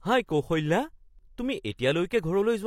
হাই কৌশল্যা, তুমি এতিয়ালৈকে ঘৰলৈ